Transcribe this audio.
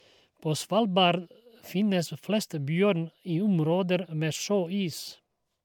På Svalbard finnes flest bjørn i områder med sjøis.